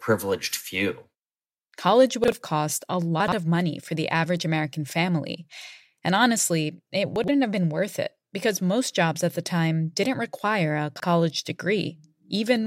privileged few. College would have cost a lot of money for the average American family. And honestly, it wouldn't have been worth it because most jobs at the time didn't require a college degree even